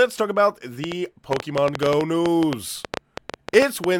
let's talk about the Pokemon Go news. It's